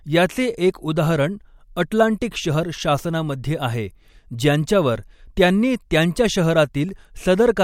याचे एक उदाहरण अटलांटिक शहर शासनामध्ये आहे ज्यांच्यावर त्यांनी त्यांच्या शहरातील सदर